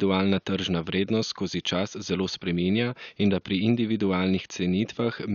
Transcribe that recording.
tržna vrednost skozi čas zelo spreminja in da pri individualnih cenitvah